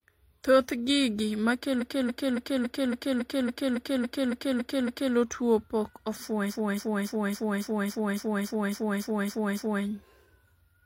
thoth gigi makelo tuo pok ofweny